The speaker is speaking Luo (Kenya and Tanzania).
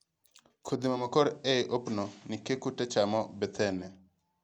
kodhi mamakore eiy opdo nikeh kute chamo bethene.